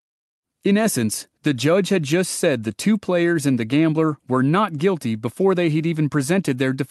In essence, the judge had just said the two players and the gambler were not guilty before they had even presented their